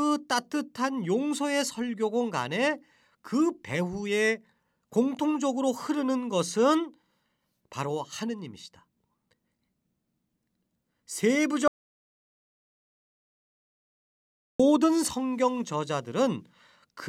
따뜻한 용서의 설교건 간에 그 배후에 공통적으로 흐르는 것은 바로 하느님이시다. 세부적인 모든 성경 저자들은